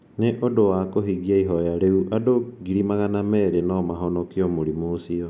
Nĩ ũndũ wa kũhingia ihoya rĩu, andũ 200,000 no mahonokio mũrimũ ũcio.